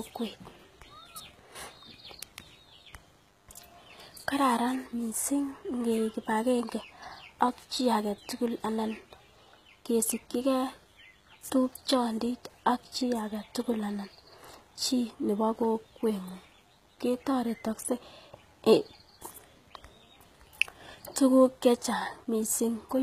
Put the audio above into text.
kokwet. Kararan mising ingeik kipagenge akchi age tugul anan ingesikige tupchondit ak chi age tugul anan chi nebi kokweng'ung ketoretokse en tuguk ch ehcnag misng